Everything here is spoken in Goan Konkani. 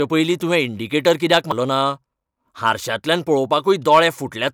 पयलीं तुवें इंडिकेटर कित्याक मारलो ना? हरश्यांतल्यान पळोवपाकूय दोळे फुटल्यात